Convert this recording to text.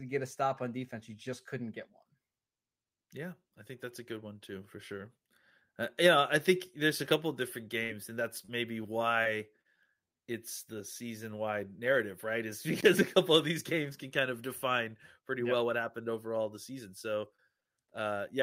to get a stop on defense, you just couldn't get one. Yeah, I think that's a good one too, for sure. Uh, yeah, I think there's a couple of different games, and that's maybe why it's the season wide narrative, right? Is because a couple of these games can kind of define pretty yep. well what happened overall the season. So, uh, yeah,